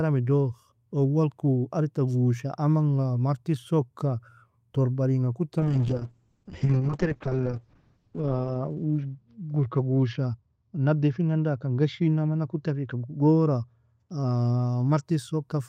karamido uwalk uu arita gushe amanga marti soka torbalinga kutamenja hima terekala uu gurka gushe naddefinan dakan gashi ina mana kutafika gora marti soka